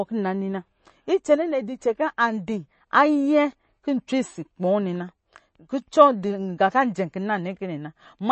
kin na nina kɛnɛ ne di cɛ kin adi ayɛ kin nciwensi kpɔ̄ɔ̄ nɛ na gā ka jɛn kina nɛ kɛ nɛ na